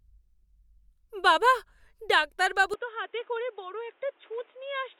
বাবা, ডাক্তারবাবু তো হাতে করে বড় একটা ছুঁচ নিয়ে